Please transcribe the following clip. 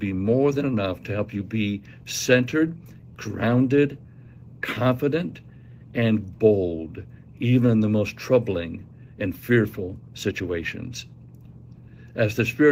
be more than enough to help you be centered, grounded, confident, and bold, even in the most troubling and fearful situations. As the Spirit